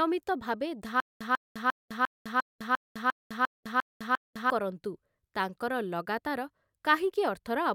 ନିୟମିତ ଭାବେ ଧାର କରନ୍ତୁ ତାଙ୍କର ଲଗାତାର କାହିଁକି ଅର୍ଥର